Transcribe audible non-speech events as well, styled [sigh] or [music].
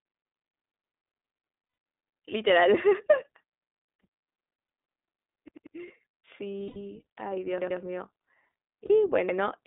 Literal. [laughs] Sí, ay, Dios mío. Y bueno,